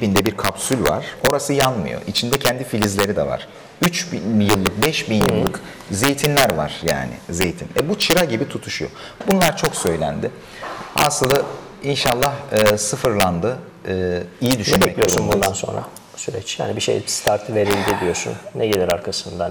dibinde bir kapsül var. Orası yanmıyor. İçinde kendi filizleri de var. 3000 yıllık, 5000 yıllık zeytinler var yani zeytin. E bu çıra gibi tutuşuyor. Bunlar çok söylendi. Hasılı inşallah e, sıfırlandı. E, iyi düşünmek Ne bekliyorsun durumdayız. bundan sonra? süreç? Yani bir şey start verildi diyorsun. Ne gelir arkasından?